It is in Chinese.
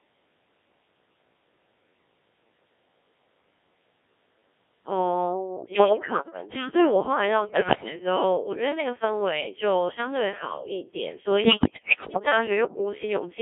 哦，有可能，对啊，所以我后来到大学之后，我觉得那个氛围就相对好一点，所以我大学又鼓起勇气